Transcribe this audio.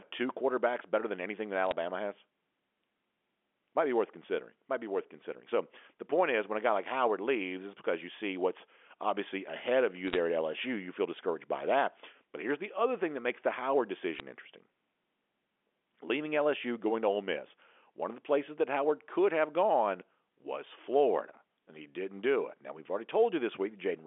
have two quarterbacks better than anything that Alabama has? Might be worth considering. Might be worth considering. So the point is, when a guy like Howard leaves, it's because you see what's obviously ahead of you there at LSU. You feel discouraged by that. But here's the other thing that makes the Howard decision interesting leaving LSU, going to Ole Miss. One of the places that Howard could have gone was Florida, and he didn't do it. Now, we've already told you this week that Jaden